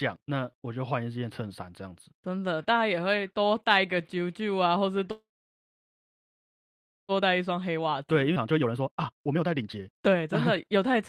酱，那我就换一件衬衫这样子。真的，大家也会多带一个啾啾啊，或是多带一双黑袜子。对，因场就会有人说啊，我没有带领结。对，真的有太扯